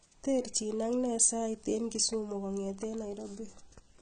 terjin ak nee sait en kisumu kongetan nairobi